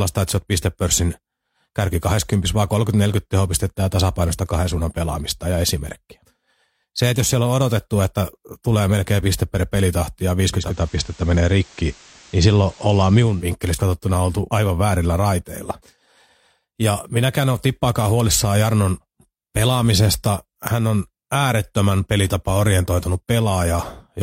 sellaista, että sä oot pistepörssin kärki 20, vaan 30-40 tehopistettä ja tasapainosta kahden suunnan pelaamista ja esimerkkiä. Se, että jos siellä on odotettu, että tulee melkein piste per pelitahti ja 50 pistettä menee rikki, niin silloin ollaan minun vinkkelistä katsottuna oltu aivan väärillä raiteilla. Ja minäkään en tippaakaan huolissaan Jarnon pelaamisesta. Hän on äärettömän pelitapa orientoitunut pelaaja,